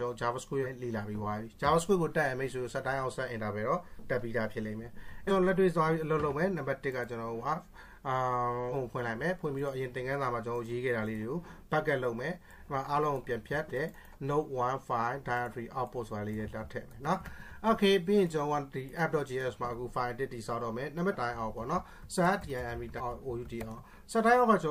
ျွန်တော် javascript ရည်းလေ့လာပြီးသွားပြီ javascript ကိုတက်ရမယ်ဆိုရင်ဆက်တိုင်းအောင်ဆက် interval တော့တက်ပြီးသားဖြစ်လိမ့်မယ်ကျွန်တော်လက်တွေ့သွားပြီးအလုပ်လုပ်မယ်နံပါတ်1ကကျွန်တော်ကအာstone ကိုဖွင့်လိုက်မယ်ဖွင့်ပြီးတော့အရင်သင်ခန်းစာမှာကျွန်တော်ရေးခဲ့တာလေးတွေကို bucket လုပ်မယ်ဒီမှာအားလုံးပြန်ဖြတ်တဲ့ note 1 file directory output ဆိုတာလေးတွေတက်ထည့်မယ်နော် okay ပြီးရင်ကျွန်တော်ဒီ app.js မှာအခု file တစ်တည်ဆောက်တော့မယ်နံပါတိုင်းအောင်ပေါ့နော် set dynamic အောင် out အောင် set တိုင်းအောင်ကကျွ